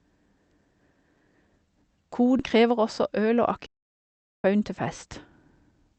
Codex'en krever også øl og faun til fest.